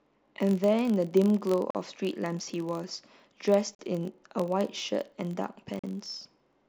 and there in the dim glow of street lamps he was dressed in a white shirt and dark pants